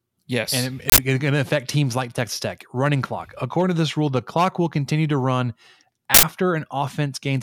Yes. And it, it, it's going to affect teams like Texas Tech. Running clock. According to this rule, the clock will continue to run after an offense gains